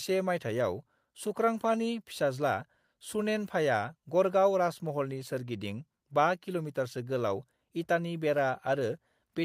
माइथायाव सुख्रांफानि फिसाज्ला सुनेनफाया गढ़गाव राजमहलनि सोरगिदिं 5 किल'मिटारसो गोलाव इटानि बेरा आरो